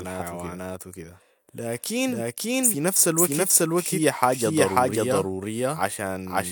الحيوانات و كده، لكن في نفس الوقت هي حاجة ضرورية عشان